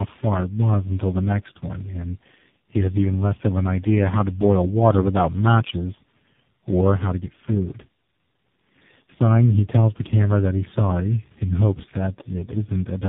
far it was until the next one, and he has even less of an idea how to boil water without matches or how to get food. Sighing, he tells the camera that he's sorry and hopes that it isn't a